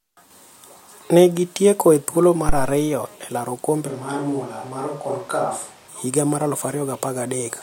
Ne gi tieko e thuolo mar ariyo e laro okombe mar mula mar Concacaf higa mar 2013.